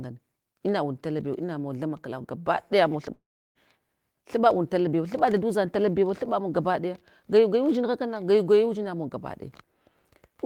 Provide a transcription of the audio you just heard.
ngane, ina und tala bew, thuɓba mun gaba daya. Gayu gaya udzinha kanana, gayugaya udzina mawa gabadaya,